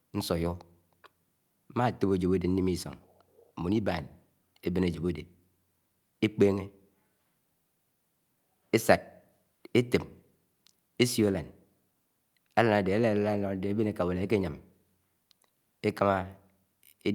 nsuyo̱ mmátop ajo̱p áde̱ nnim ke iso̱ng mmón ibáṉ ajo̱p ade ekpehe, esád, etem, esio̱ alaṉ, Álan áde élá elád alán áde ebéṉ ẽká urua ekéya̱m ékáma